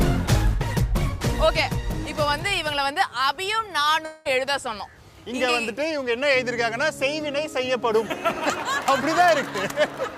okay இப்போ வந்து இவங்களை வந்து அபியும் நானும் எழுத சொன்னோம் இங்க வந்துட்டு இவங்க என்ன எழுதிருக்காங்கன்னா செய்வினை செய்யப்படும் அப்படிதான் இருக்கு